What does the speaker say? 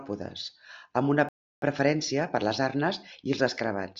d'artròpodes, amb una preferència per les arnes i els escarabats.